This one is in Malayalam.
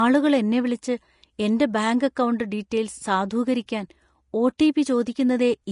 ആളുകൾ എന്നെ വിളിച്ച് എന്‍റെ ബാങ്ക് അക്കൗണ്ട് ഡീറ്റെയില്‍സ് സാധൂകരിക്കാൻ ഒ.ടി.പി. ചോദിക്കുന്നതേ